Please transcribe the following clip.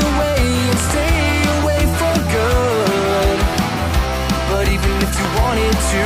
wanted to